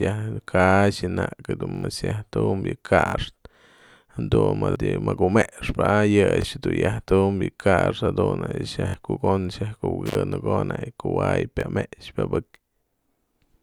yajkaxa'an yëna'ak dun mas yaj tumbë ka'axtë, dun mëdë yë mëkumexpë a'ax yë dun yajtumpë yë ka'axtë jadun a'ax yë xiaj kuko'on xiaj kubëkëp në ko'o nak kuay pya mexë pya bëk.